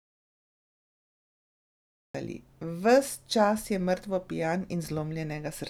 zapisali: "Ves čas je mrtvo pijan in zlomljenega